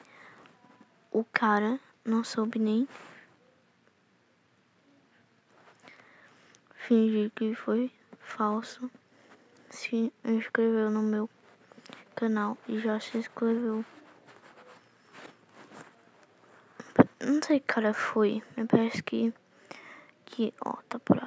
o cara não soube nem fingir que foi falso. Se inscreveu no meu canal e já se inscreveu. Não sei que cara foi, me parece que. Que. Ó, tá por